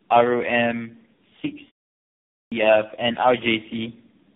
R O M six C P F and R J C